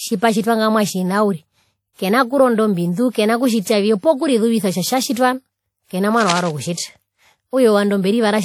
tjipatjitwa ngamwa tjina uriri kena kena kurondaombindu kena kutjitavi opuwo okurizuvisa kutja tjatjitwa nu kena mwano warwe okutjita okutja eyuva ndo mberivara